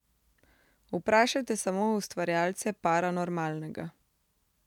Vprašajte samo ustvarjalce Paranormalnega.